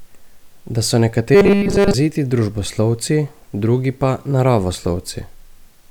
Da so nekateri izraziti družboslovci, drugi pa naravoslovci.